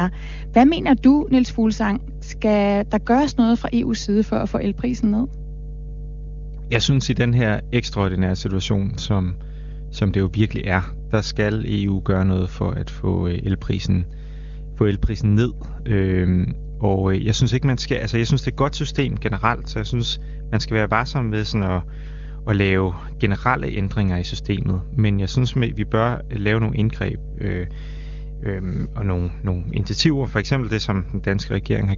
Hvad mener du, Niels Fuglsang, skal der gøres noget fra EU's side for at få elprisen ned? Jeg synes, i den her ekstraordinære situation, som, som det jo virkelig er, der skal EU gøre noget for at få øh, elprisen, få elprisen ned. Øhm, og øh, jeg synes ikke, man skal, altså jeg synes, det er et godt system generelt, så jeg synes, man skal være varsom ved sådan at, at lave generelle ændringer i systemet. Men jeg synes, vi bør lave nogle indgreb. Øh, øh, og nogle, nogle initiativer. For eksempel det, som den danske regering har